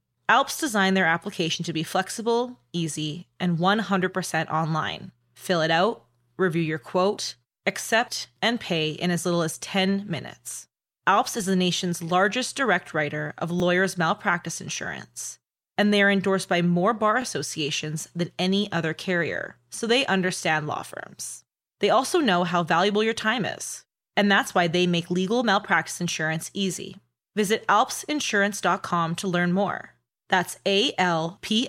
Alps designed their application to be flexible, easy, and 100% online. Fill it out, review your quote, accept, and pay in as little as 10 minutes. Alps is the nation's largest direct writer of lawyers' malpractice insurance, and they are endorsed by more bar associations than any other carrier, so they understand law firms. They also know how valuable your time is, and that's why they make legal malpractice insurance easy. Visit alpsinsurance.com to learn more. That's ALPS